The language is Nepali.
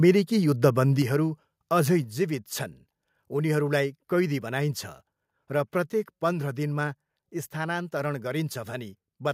अमेरिकी युद्धबन्दीहरू अझै जीवित छन्, उनीहरूलाई कैदी बनाइन्छ र प्रत्येक पन्ध्र दिनमा स्थानान्तरण गरिन्छ भनी